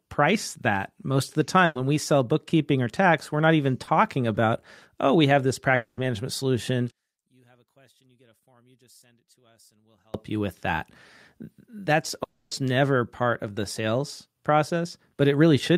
price that most of the time. When we sell bookkeeping or tax, we're not even talking about, oh, we have this practice management solution. You have a question, you get a form, you just send it to us and we'll help you with that. That's almost never part of the sales process, but it really should